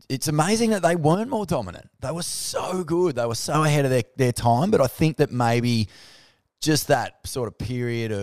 it's amazing that they weren't more dominant. They were so good. They were so ahead of their, their time. But I think that maybe just that sort of period